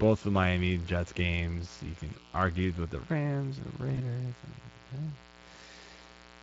both the Miami Jets games. You can argue with the Rams and Raiders. I mean, eh.